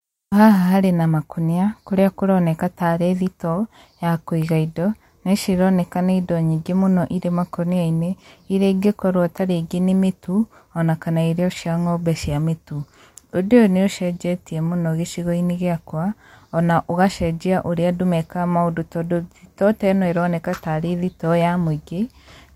Haha harĩ na makũnia, kũrĩa kũroneka tarĩ thitoo ya kũiga indo. Na ici ironeka nĩ indo nyingĩ mũno irĩ makũnia-inĩ, irĩa ingĩkorwo tarĩngĩ nĩ mĩtu, ona kana irio cia ng'ombe cia mĩtu. Ũndũ ũyũ nĩ ũcenjetie mũno gĩcigo-inĩ gĩakwa, ona ũgacenjia ũrĩa andũ mekaga maũndũ tondũ, thitoo ta ĩno ĩroneka tarĩ thitoo ya mũingĩ,